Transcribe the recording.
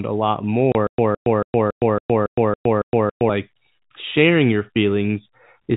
a lot more like sharing your feelings